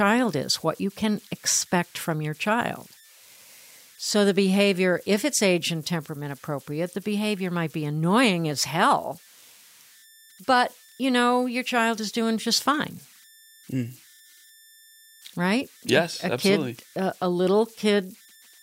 child is, what you can expect from your child. So, the behavior, if it's age and temperament appropriate, the behavior might be annoying as hell, but you know, your child is doing just fine. Mm right? Yes, a, a absolutely. Kid, a, a, little kid